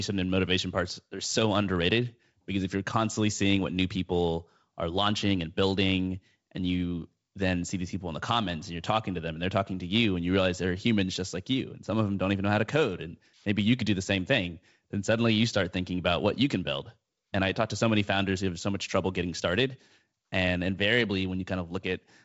and motivation parts are so underrated because if you're constantly seeing what new people are launching and building and you then see these people in the comments and you're talking to them and they're talking to you and you realize they're humans just like you and some of them don't even know how to code and maybe you could do the same thing then suddenly you start thinking about what you can build and i talk to so many founders who have so much trouble getting started and invariably when you kind of look at